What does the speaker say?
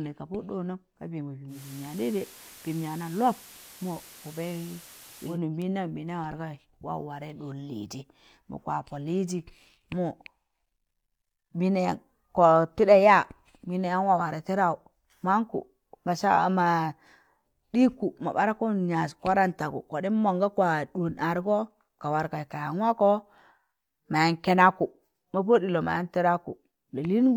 ka po ɗọọnọm ka pẹẹ mọ pẹẹm yaan ɗaidai pẹẹm yaana lọp mọ pụbẹị yịllẹ ọnẹ nbịndam nbịndam wargọị waụ wargọ ɗọọn lịịzị ma kwa pọ lịịzị mo nbịnda yaan kod tịɗa yaa mbịndam yaan waụ warẹ tịɗaụ mankụ saa ma a ɗịgkụ ma ɓarakụn yaịz kwarantagụ koɗim mọnga kwa ɗọọn argọ ka wargọị ka yaan wakọ ma yaan kẹnakụ ma pọd ɗịlọ ma yaan tịda ku lalịịngụ